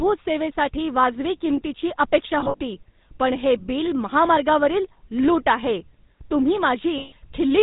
सेवेसाठी वाजवी किंमतीची अपेक्षा होती, पण हे बिल महामार्गावरील लूट आहे! तुम्ही माझी खिल्ली